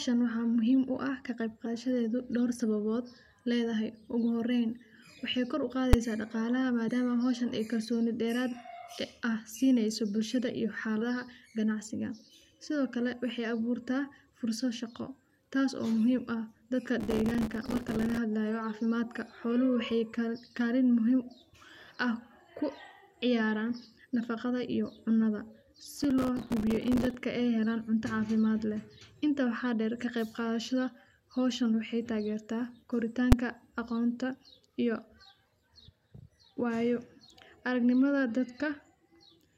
waxaa muhiim u ah ka qeb qadashada dor sababod ugu hore waxee kor uqadeysa daqalaha sithokale waxee aburta furso shaqo si lo hubiyo inta waxaa der kaq